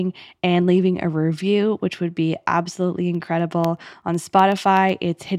and leaving a review, which would be absolutely incredible. On Spotify, it's hitting